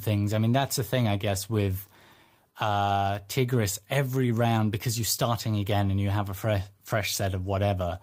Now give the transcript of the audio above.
things. I mean, that's the thing, I guess, with uh, Tigris every round because you're starting again and you have a fresh fresh set of whatever